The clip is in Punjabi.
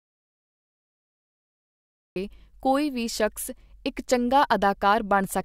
ਕਰਕੇ ਕੋਈ ਵੀ ਸ਼ਖਸ ਇਕ ਚੰਗਾ ਅਦਾਕਾਰ ਬਣ